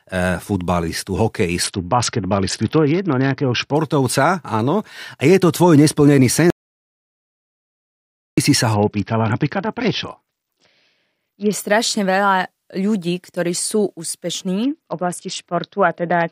E, futbalistu, hokejistu, basketbalistu, to je jedno nejakého športovca, áno, a je to tvoj nesplnený sen by si sa ho opýtala napríklad a prečo? Je strašne veľa ľudí, ktorí sú úspešní v oblasti športu a teda